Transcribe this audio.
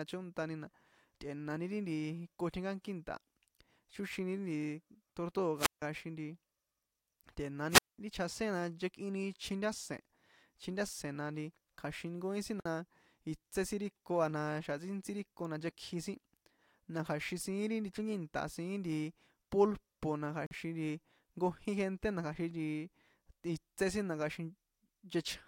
na chóntani na tꞌe̱nani ri ko tjinkánki ntaa chóxini ri turtóga kja̱xin tꞌe̱nani ri chjaséni nchekꞌini chjintáse̱n chjintáse̱n na kja̱xin nkojín sin itsé sin ri iko a ná na̱xa̱ ntsíntsí ri iko a na nchekji sin na kja̱xin siín ri chrínki inta siín nti pulpo na kja̱xin nti nkojin gente na kja̱xin nti itsé sin na kja̱xin nchechján